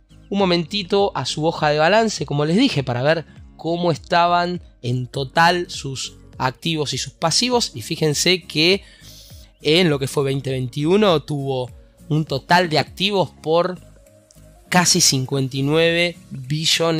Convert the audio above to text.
un momentito a su hoja de balance, como les dije, para ver cómo estaban en total sus activos y sus pasivos y fíjense que en lo que fue 2021 tuvo un total de activos por casi 59 billones